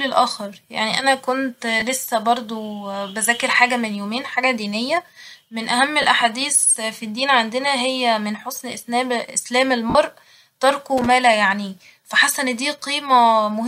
الآخر ، يعني أنا كنت لسه برضه بذاكر حاجة من يومين ، حاجة دينية ، من أهم الأحاديس في الدين عندنا هي من حسن اسنام- اسلام المرء تركه مالا يعنيه ، فحاسه إن دي قيمة مهمة